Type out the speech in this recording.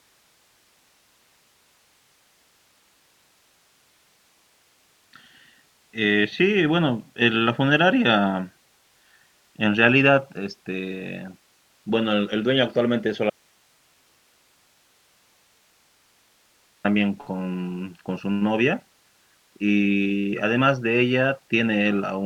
Eh, sí, bueno, el- la funeraria, en realidad, este, bueno, el, el dueño actualmente solamente también con, con su novia y además de ella tiene él a